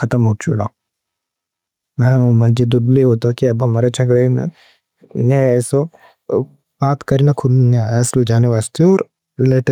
ختم ہو چکا۔ میں ہمارا جھگڑا بات کرنا، خود ایسا جانے واسطے لیٹر